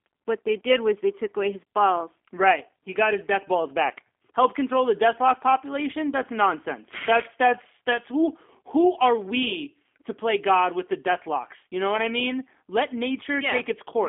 what they did was they took away his balls. Right. He got his death balls back. Help control the deathlok population? That's nonsense. That's that's that's who who are we to play God with the deathloks? You know what I mean? Let nature yeah. take its course.